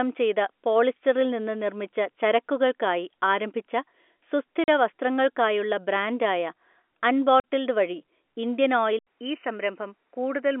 ചെയ്ത പോളിസ്റ്ററിൽ നിന്ന് നിർമ്മിച്ച ചരക്കുകൾക്കായി ആരംഭിച്ച സുസ്ഥിര വസ്ത്രങ്ങൾക്കായുള്ള ബ്രാൻഡായ അൺബോട്ടിൽഡ് വഴി ഇന്ത്യൻ ഓയിൽ ഈ സംരംഭം കൂടുതൽ